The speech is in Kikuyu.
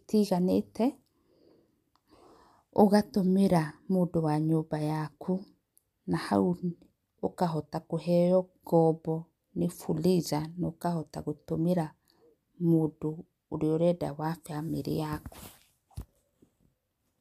itiganĩgte, ũgatũmĩra mũndũ wa nyũmba yaku, na hau ũkahota kũheyo ngombo, nĩ Fuliza na ũkahota gũtũmĩra mũndũ ũrĩa ũrenda wa bamĩrĩ yaku.